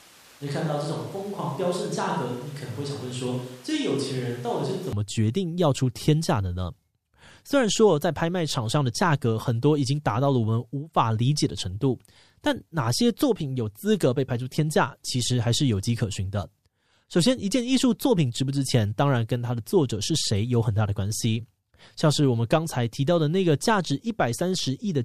那看到这种疯狂飙升的价格，你可能会想问说，这些有钱人到底是怎么决定要出天价的呢？虽然说在拍卖场上的价格很多已经达到了我们无法理解的程度，但哪些作品有资格被拍出天价，其实还是有迹可循的。首先，一件艺术作品值不值钱，当然跟它的作者是谁有很大的关系。像是我们刚才提到的那个价值一百三十亿的